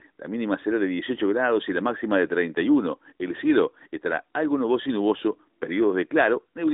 la mínima será de 18 grados y la máxima de 31. El cielo estará algo nuboso y nuboso, periodos de claro,